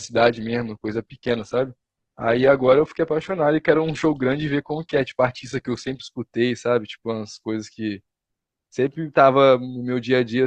cidade mesmo, uma coisa pequena, sabe? Aí agora eu fiquei apaixonado e quero um show grande e ver como que é, tipo, artista que eu sempre escutei, sabe? Tipo, umas coisas que sempre tava no meu dia a dia,